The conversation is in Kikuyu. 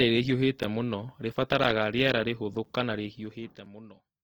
rĩhiũhĩte mũno - rĩbataraga rĩera rĩhũthũ kana rĩhiũhĩte mũno